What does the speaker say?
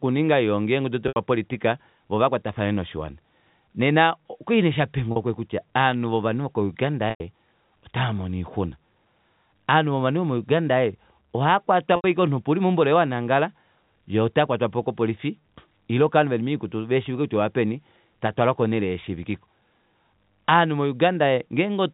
nokuninga oyoongi yeengudu dopapolitika voo vakwatafane noshiwana nena okwali nee shapange ohokwe kutya ovanhu vovanhu voko uganda otaamono oixuna ovanhu vomo uganda ohakwatwapo ashike opo uli meumbo loye wanangala yee otakwatwapo kopolifi ile kovanhu veli moikutu veheshiivike kutya ovaapeni tatwalwa konele iheshiivike ovanhu mouganda ngenge